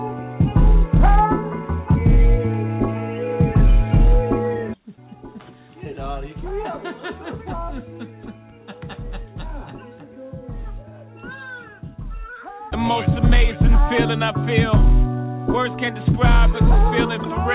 the most amazing feeling I feel. Words can't describe it, the feeling for